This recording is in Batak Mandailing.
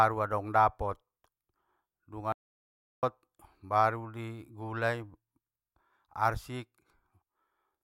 baru adong dapot, dung baru di gulai, arsik